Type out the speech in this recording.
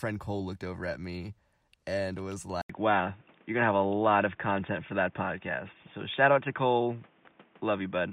friend Cole looked over at me and was like, "Wow, you're gonna have a lot of content for that podcast." So shout out to Cole. Love you, bud.